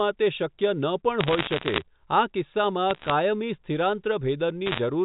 તે શક્ય ન પણ હોઈ શકે. આ કિસ્સામાં, કાયમી સ્થિરાંત્ર ભેદનની જરૂર